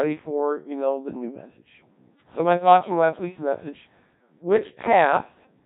ready for you know the new message. So my thoughts from last week's message: Which path